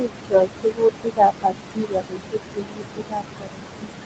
kyochi kuutik ab bekteria kochuut tigitik ab korotiik.